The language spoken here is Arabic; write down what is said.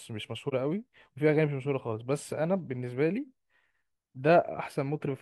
مش مشهوره قوي وفي اغاني مش مشهوره خالص بس انا بالنسبه لي ده احسن مطرب في